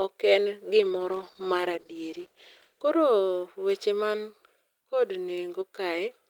ok en gimoro mar adier. Koro weche man kod nengo kae